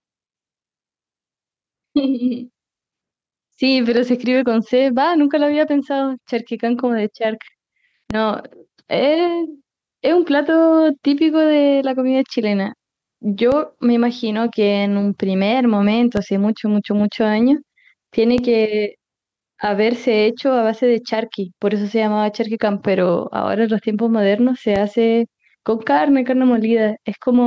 Sí, pero se escribe con C. Va, nunca lo había pensado. Charquicán como de charc. No, eh, es un plato típico de la comida chilena. Yo me imagino que en un primer momento, hace mucho, mucho, muchos años, tiene que haberse hecho a base de charqui, por eso se llamaba charquicán, pero ahora en los tiempos modernos se hace con carne, carne molida. Es